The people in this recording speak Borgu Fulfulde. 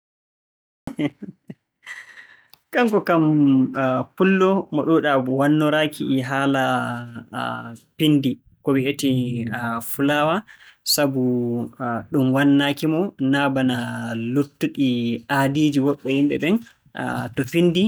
kanko kam Pullo mo ɗuuɗaa wannoraaki e haala pinndi, ko wi'etee 'flower' sabu, ɗum wannaaki-mo naa bana luttuɗi aadiiji woɓɓe yimɓe ɓen, to pinndi